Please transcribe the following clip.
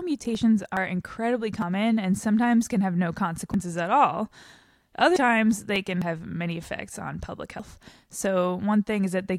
mutations are incredibly common and sometimes can have no consequences at all. Other times, they can have many effects on public health. So, one thing is that they